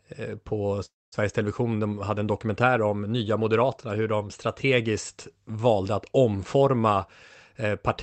på Sveriges Television, de hade en dokumentär om Nya Moderaterna, hur de strategiskt valde att omforma